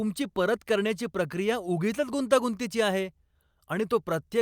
तुमची परत करण्याची प्रक्रिया उगीचच गुंतागुंतीची आहे आणि तो प्रत्येकाच्या